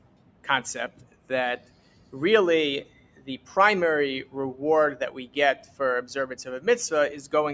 concept that really the primary reward that we get for observance of a mitzvah is going